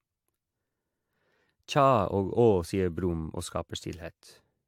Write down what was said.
"Tja" og "Åh!", sier Brumm og skaper stillhet.